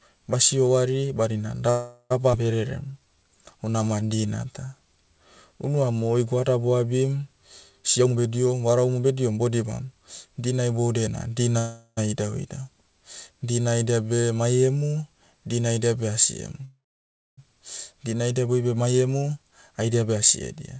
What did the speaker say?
Basio wari badina daba beh rerem. Houna ma dina ta. Unu amo oi goada boabim, siahumu bedihom varaumu bedihom bodibam, dina iboudiai na dina idauidau. Dina haidia beh mai emu, dina haidia beh asiemu. Dina haidia beh oibe mai emu, haidia beh asi edia.